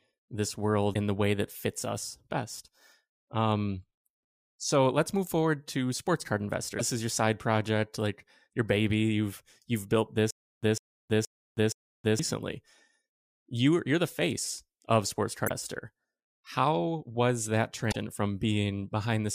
this world in the way that fits us best. Um, so let's move forward to sports card investor. This is your side project, like your baby. You've you've built this recently. You you're the face of Sports Card Investor. How was that transition from being behind the